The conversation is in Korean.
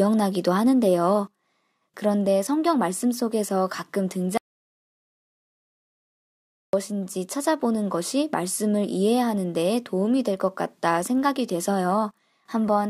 기억나기도 하는데요. 그런데 성경 말씀 속에서 가끔 등장하니까 무엇인지 찾아보는 것이 말씀을 이해하는 데 도움이 될 것 같다 생각이 돼서요. 한번